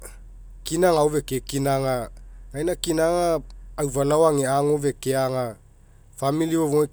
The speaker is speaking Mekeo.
kina agao fekekinaga gaina kina aga aufalao ega ago fekeaga famili fofouga